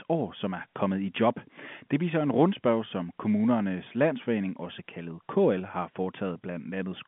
år, som er kommet i job. Det viser en rundspørg, som kommunernes landsforening, også kaldet KL, har foretaget blandt landets